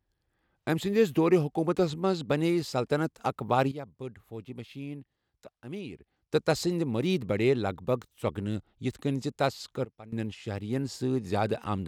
أمۍ سٕنٛدِس دورِ حکوٗمتَس منٛز بنٛیے سلطنَت اکھ واریٛاہ بٔڑ فوٗجی مٔشیٖن تہٕ أمیٖر تہٕ تَس سٕنٛدۍ مُریٖد بڑے لَگ بَگ ژۄگنہٕ، یِتھ کٔنۍ زِ تَس کٔر پنِنٮ۪ن شہری یَن سۭتۍ زِیٛادٕ آمدنی